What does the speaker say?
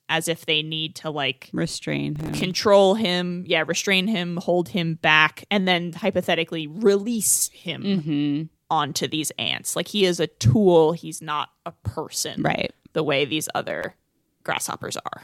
as if they need to like restrain him, control him, yeah, restrain him, hold him back, and then hypothetically release him mm-hmm. onto these ants. Like he is a tool; he's not a person, right? The way these other grasshoppers are,